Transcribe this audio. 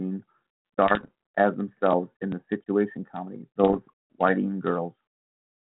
starred as themselves in the situation comedy "Those Whiting Girls".